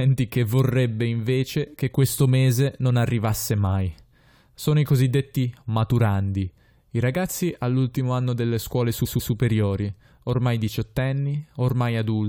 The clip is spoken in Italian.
che vorrebbe invece che questo mese non arrivasse mai. Sono i cosiddetti maturandi, i ragazzi all'ultimo anno delle scuole superiori, ormai diciottenni, ormai adulti,